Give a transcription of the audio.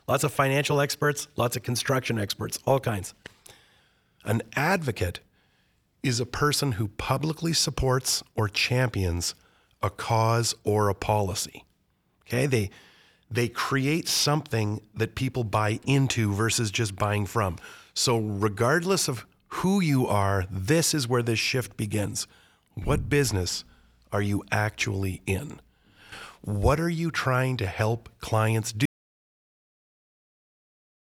lots of financial experts, lots of construction experts, all kinds. An advocate is a person who publicly supports or champions a cause or a policy. Okay, they they create something that people buy into versus just buying from. So regardless of who you are, this is where this shift begins. What business are you actually in? What are you trying to help clients do?